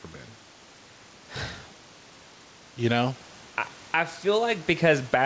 Supermen you know? I, I feel like because